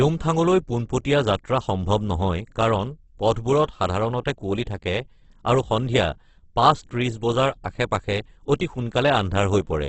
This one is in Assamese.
য়ুমথাংলৈ পোনপটীয়া যাত্ৰা সম্ভৱ নহয় কাৰণ পথবোৰত সাধাৰণতে কুঁৱলী থাকে আৰু সন্ধিয়া ৫:৩০ বজাৰ আশে-পাশে অতি সোনকালে আন্ধাৰ হৈ পৰে।